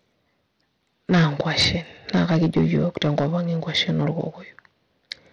naa nkuashen na kakijo iyiook tenkop ang' nkuashen orkokoyo